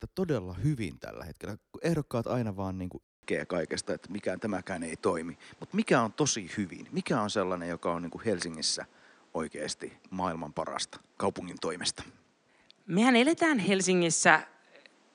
todella hyvin tällä hetkellä. Ehdokkaat aina vaan niin kuin itkee kaikesta, että mikään tämäkään ei toimi. Mutta mikä on tosi hyvin? Mikä on sellainen, joka on niin kuin Helsingissä oikeasti maailman parasta kaupungin toimesta? Mehän eletään Helsingissä